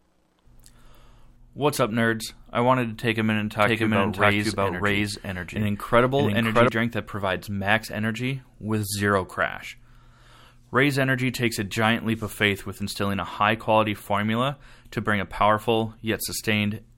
What's up, nerds? I wanted to take a minute and talk to you about Raze Energy an incredible energy drink that provides max energy with zero crash. Raze Energy takes a giant leap of faith with instilling a high quality formula to bring a powerful yet sustained